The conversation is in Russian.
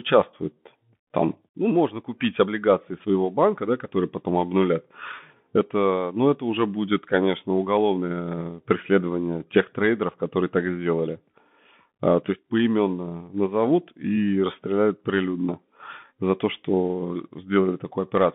участвуют там. Ну, можно купить облигации своего банка, да, которые потом обнулят. Это, ну, это уже будет, конечно, уголовное преследование тех трейдеров, которые так сделали. А, то есть поименно назовут и расстреляют прилюдно за то, что сделали такую операцию.